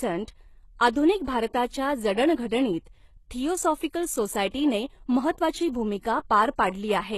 Besant आधुनिक भारताच्या जडणघडणीत थिऑसॉफिकल सोसायटीने महत्त्वाची भूमिका पार पाडली आहे.